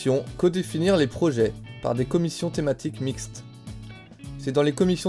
action, codéfinir les projets par des commissions thématiques mixtes. C'est dans les commissions